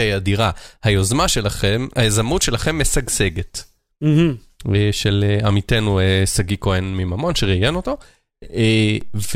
היא אדירה. היוזמה שלכם, היזמות שלכם משגשגת. Mm-hmm. של עמיתנו שגיא כהן מממון, שראיין אותו.